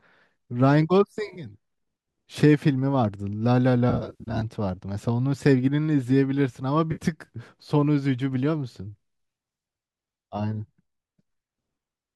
Ryan Gosling'in şey filmi vardı. La La La Land vardı. Mesela onu sevgilinle izleyebilirsin ama bir tık sonu üzücü biliyor musun? Aynen.